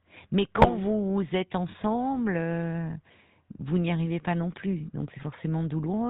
Mais quand vous êtes ensemble, euh, vous n'y arrivez pas non plus. Donc c'est forcément douloureux.